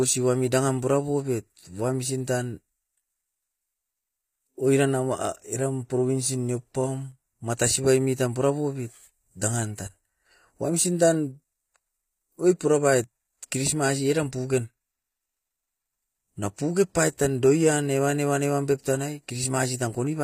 tugusi wami dangam purapobit wamsin tan oiran naua a eram probins inio paum, matasi baimit tam purapobit dangan tan. Wamsin tan oit purapait christmas eram puken, na pukepait tan doian ne wan ne wan ne wan ne pep tanai christmas itam konipait